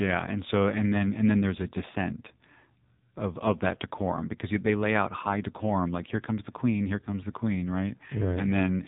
yeah. And so, and then, and then there's a descent of, of that decorum because you, they lay out high decorum, like here comes the queen, here comes the queen, right? right. And then,